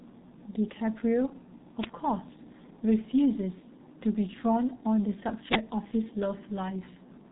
DiCaprio of course refuses to be drawn on the subject of his love life